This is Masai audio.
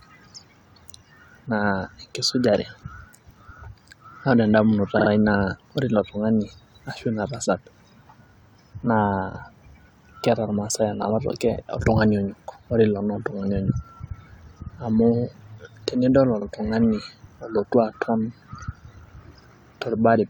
enkisujare. naa ore too damunot ainei naa ore ilo tungani Ina tasat naa keeta irmaasae enapa toki oltungani onyok. amu tenidol oltungani ,olotu aton tolbaribara